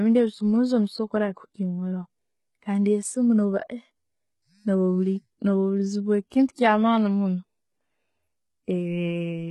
ebindi ebisumuruzo okakinguraho baitu esiimu ne ba, no ba obulizibwe kintu ekyamaani. Ebintu